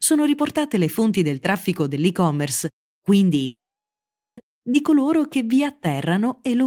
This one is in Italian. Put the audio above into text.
sono riportate le fonti del traffico dell'e-commerce, quindi di coloro che vi atterrano e lo